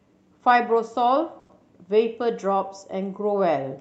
Fibrosol Vapodrops and Growell